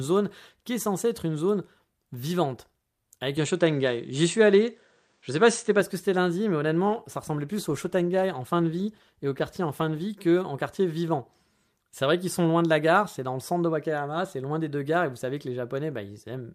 zone qui est censée être une zone vivante, avec un Shotengai. J'y suis allé, je sais pas si c'était parce que c'était lundi, mais honnêtement, ça ressemblait plus au Shotengai en fin de vie et au quartier en fin de vie qu'en quartier vivant. C'est vrai qu'ils sont loin de la gare, c'est dans le centre de Wakayama, c'est loin des deux gares, et vous savez que les Japonais, bah, ils aiment